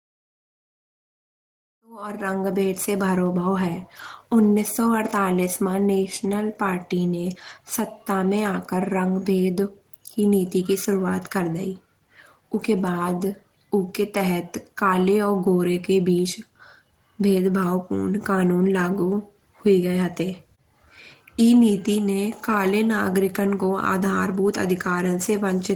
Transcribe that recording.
इतिहास संघर्षो और से भरो भाओ है। उन्नीस सौ अड़तालीस मा नेशनल पार्टी ने सत्ता में आकर रंगभेद की नीति की शुरुआत कर दई। उके बाद उके तहत काले और गोरे के बीच भेदभावपूर्ण कानून लागू हुए गए हते। ई नीति ने काले नागरिकन को आधारभूत अधिकारन से वंचित